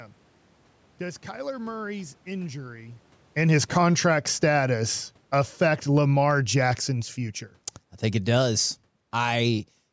him. Does Kyler Murray's injury and his contract status affect Lamar Jackson's future? I think it does. I